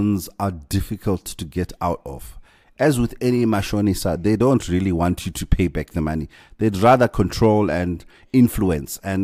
loans are difficult to get out of. As with any Mashonisa, they don't really want you to pay back the money. They'd rather control and influence. And